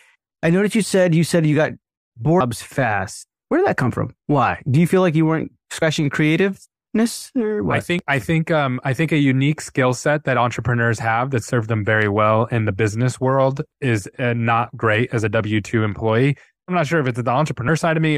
I noticed you said you said you got bored jobs fast. Where did that come from? Why? Do you feel like you weren't scratching creative or I think I think um, I think a unique skill set that entrepreneurs have that served them very well in the business world is uh, not great as a W two employee. I'm not sure if it's the entrepreneur side of me